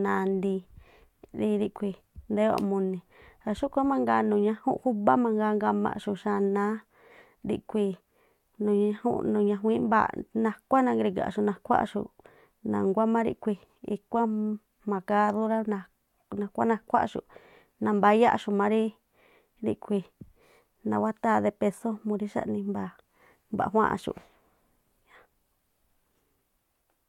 nandii rí riꞌkhui̱ ndayoo̱ꞌ mu̱ni̱. Ngaa̱ xúꞌkhui̱ má mangaa nu̱ñajun júbá mangaa ngamaꞌ xu̱ꞌ xanáá ríkhui̱ nuñajunꞌ nu̱ajuíínꞌ mbaaꞌ nakuá nangrigaꞌxu̱ nakhuáxu̱ꞌ nanguá má ríꞌkhui̱ ikuá má jma̱a karú rá, nakuá nakhuáꞌxu̱ꞌ nambáyáꞌxu̱ má rí nawátáá de pésó murí xáꞌni jmbaa̱ mba̱juáa̱nꞌxu̱ꞌ.